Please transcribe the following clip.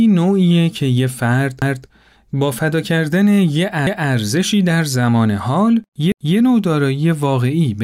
نوعیه که یه فرد با فدا کردن یه ارزشی در زمان حال یه نوع دارایی واقعی به